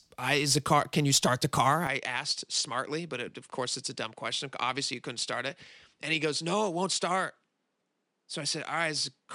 uh, is the car? Can you start the car? I asked smartly, but it, of course it's a dumb question. Obviously you couldn't start it. And he goes, no, it won't start. So I said, all right, is the